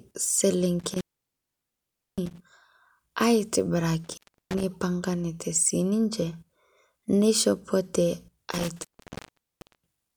seleng'en aitibiraki neipang'anete sii ninchee neishopote